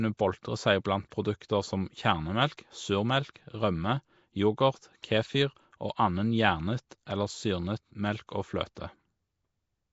kunne boltre seg blant produkter som kjernemelk, surmelk, rømme, yoghurt, kefir og annen gjærnet eller syrnet melk og fløte.